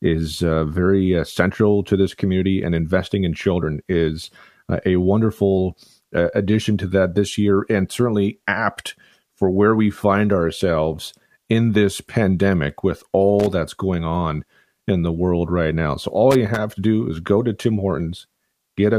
is uh, very uh, central to this community, and investing in children is uh, a wonderful uh, addition to that this year and certainly apt for where we find ourselves in this pandemic with all that's going on in the world right now. So all you have to do is go to Tim Hortons, get a